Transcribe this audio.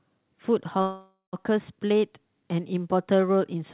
food hawkers played an important role in